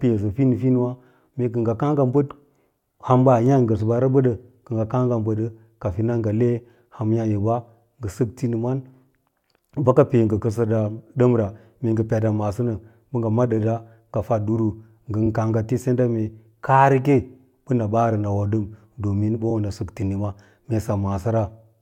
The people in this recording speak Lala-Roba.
peesɚ fin finwa mee kɚ ngɚ kàà ngɚ ngɚ bɚd han ba yan ngɚsɚba rɚbɚɗɗɚ kɚ ngɚ kàà ngɚ ɓɚɗɚ kafin nan ngɚ le ham yààyoɓa, ngɚ sɚk tiniman bɚka pee ngɚ kɚnso nɚ pɚ ngɚ ma ɗɚɗa ngɚ fad ɗuru ngɚn kàà ngɚ ti senda mee kaare ke pɚ nɚ ɓaarɚ nɚ wo ɗɚm domin pɚ wo nɚ sɚk tin ima, mee sem maasora.